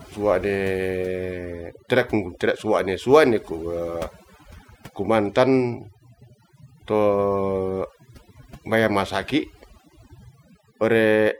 suwane tera kung kun tera suwane, suwaineku ku mantan to maya masaki ore